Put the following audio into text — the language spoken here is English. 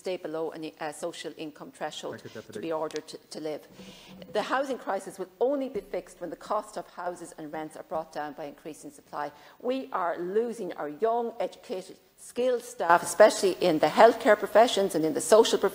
stay below a uh, social income threshold to be ordered to, to live. The housing crisis will only be fixed when the cost of houses and rents are brought down by increasing supply. We are losing our young, educated, skilled staff, especially in the healthcare professions and in the social